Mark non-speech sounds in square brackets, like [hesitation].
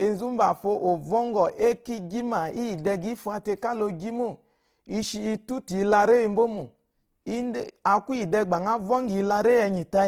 Enzu úmbàfo ò vɔ́ŋgɔ̀ éko ígyímà íyì dɛɛ gbá i fa te kála o gyí mô. I shi i tútù iyilaréyi mbó mô. In dé [hesitation] a kwu íyì dɛɛ gbà ŋa vɔ́ŋɔ̀ iyilaréyi ɛ̀nyì tayì,